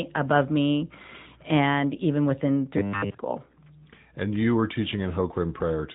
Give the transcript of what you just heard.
above me, and even within through the high school. And you were teaching in Hoquiam prior to